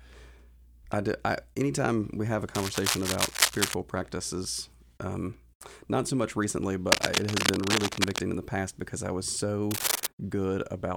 I do. I, anytime we have a conversation about spiritual practices, um, not so much recently, but I, it has been really convicting in the past because I was so good about